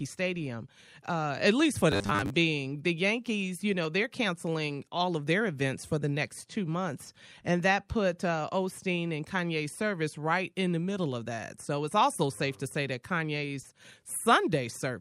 Stadium, uh, at least for the time being. The Yankees, you know, they're canceling all of their events for the next two months. And that put uh, Osteen and Kanye's service right in the middle of that. So it's also safe to say that Kanye's Sunday